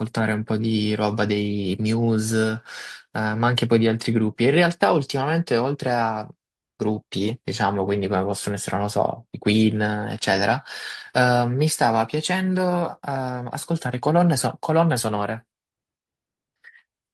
ascoltare un po' di roba dei Muse, eh, ma anche poi di altri gruppi. In realtà ultimamente, oltre a gruppi, diciamo, quindi come possono essere, non lo so, i Queen, eccetera, eh, mi stava piacendo, eh, ascoltare colonne, so- colonne sonore.